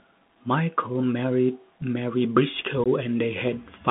Michael married Mary Briscoe and they had five